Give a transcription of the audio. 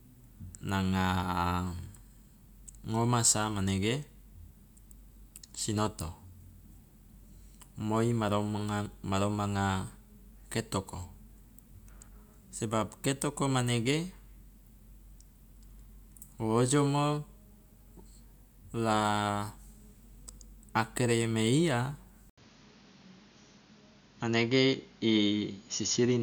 nanga ngomasa manege sinoto. Moi ma romanga ma romanga ketoko, sebab ketoko manege wo ojomo la akere meiya manege i sisiri